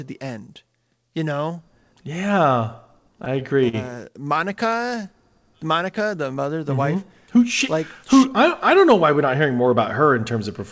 the end you know? Yeah, I agree. Uh, Monica, Monica, the mother, the mm-hmm. wife. Who she like? Who she, I, I don't know why we're not hearing more about her in terms of